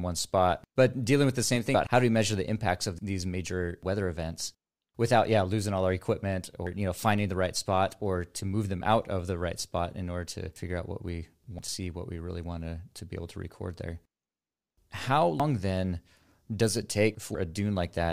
one spot, but dealing with the about how do we measure the impacts of these major weather events without, yeah, losing all our equipment you know, finding the right spot or to move them out of the right spot in order to figure out what we want see, what we really want to, to be able to record there. How long then does it take a dune like that